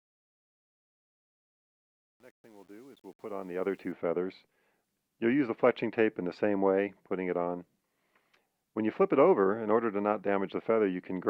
Next thing we'll do is we'll put on the other two feathers You'll use the fletching tape in the same way, putting it on. When you flip it over, in order to not damage the feather, you can